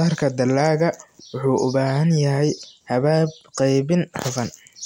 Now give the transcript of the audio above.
dalagga wuxuu u baahan yahay habab qaybin hufan.